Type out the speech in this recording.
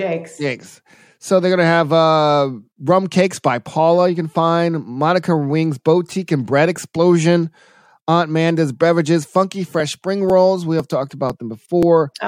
Jake's. Jake's. So they're gonna have uh, rum cakes by Paula. You can find Monica Wings Boutique and Bread Explosion. Aunt Manda's beverages, funky fresh spring rolls. We have talked about them before. Oh